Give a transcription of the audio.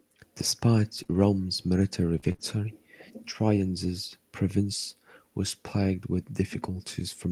Despite Rome's military victory, Trajan's province was plagued with difficulties from